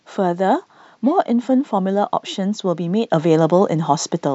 further more infant formula options will be made available in hospitals